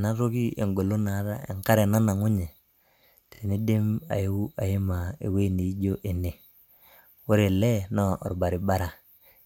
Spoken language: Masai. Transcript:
toki engolon naata enkare nanang'unye teneidim aiam ewueiji neijo ene. Ore ele naa olbaribara,